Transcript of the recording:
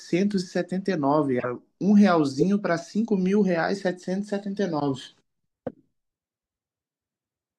setecentos e setenta e nove É um realzinho para cinco mil reais setecentos e e setenta e nove